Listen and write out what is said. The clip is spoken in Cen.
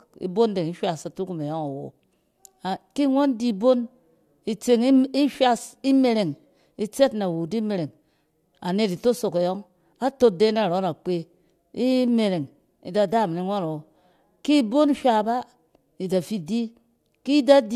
ibon deng hywas a tukemeng awo a-ki ngͻn di bon itseng ihywas, imereng, itsɛt nawu idi mereng. Anet itosok e yͻng a tot de narͻ nakpe imereng ida daam ni ngͻn awo. Ki bon hywa ba, ida fidi ki dadi